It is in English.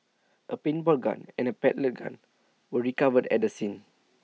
a paintball gun and pellet gun were recovered at the scene